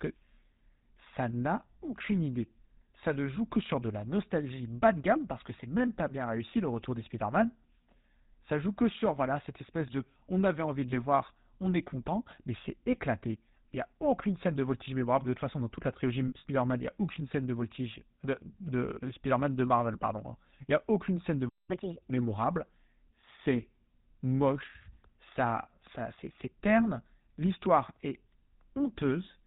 que ça n'a aucune idée. Ça ne joue que sur de la nostalgie bas de gamme parce que c'est même pas bien réussi le retour des Spider-Man. Ça joue que sur voilà cette espèce de on avait envie de les voir, on est content, mais c'est éclaté. Il n'y a aucune scène de voltige mémorable. De toute façon, dans toute la trilogie Spider-Man, il n'y a aucune scène de voltige de, de Spider-Man de Marvel, pardon. Hein. Il n'y a aucune scène de voltige mémorable. C'est moche, ça, ça c'est terne, l'histoire est honteuse,